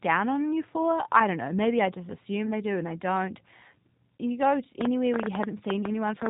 down on you for. I don't know. Maybe I just assume they do and they don't you go anywhere where you haven't seen anyone for a